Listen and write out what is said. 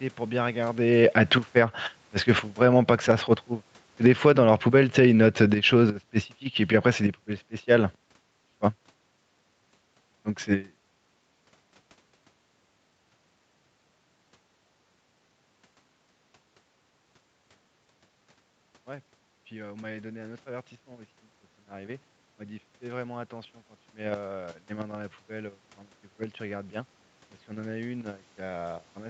pour bien regarder, à tout faire, parce qu'il faut vraiment pas que ça se retrouve. Parce que des fois, dans leur poubelle, tu sais, ils notent des choses spécifiques, et puis après, c'est des poubelles spéciales. tu vois. Donc c'est... Ouais. Puis euh, on m'avait donné un autre avertissement aussi, une fois que ça m'est arrivé. On m'a dit, fais vraiment attention quand tu mets euh, les mains dans la poubelle, euh, pour ramasser les poubelles, tu regardes bien. Parce qu'on en a une euh, qui a ramassé une